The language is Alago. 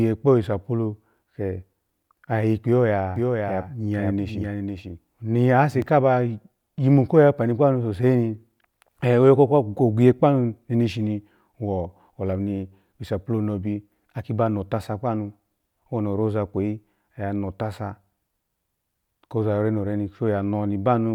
gwinye kpisapule ke oya yikpiyeho ya nya menushi, ni aseka ba yimu ko ya bani kpanu sosu ni kwe ogwinye kpanu neneshi wo lami ni sapulu nobi aki bano tasa kpanu, owoni oroza kweyi, oya notasa koza rore nore ni, kpi ano ni banu